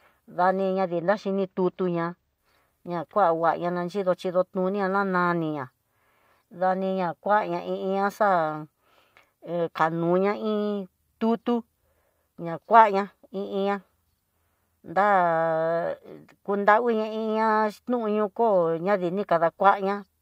dani ni naxi ña ni tuña na kangua ña daxhinontuña ña nananiña dani na kuaña iñaá ñaxa kanuña iin tutu ña kuaña i iin ña da kudaguiña i iin ña na xhunió ko ñadikani kadakuaña